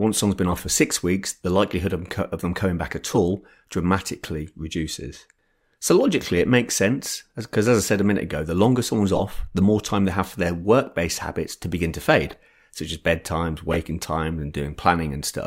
once someone's been off for six weeks, the likelihood of, of them coming back at all dramatically reduces. So logically, it makes sense because, as I said a minute ago, the longer someone's off, the more time they have for their work-based habits to begin to fade such as bedtimes, waking times, and doing planning and stuff,